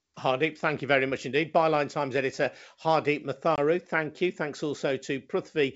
Hardeep, thank you very much indeed. Byline Times editor Hardeep Matharu, thank you. Thanks also to Pruthvi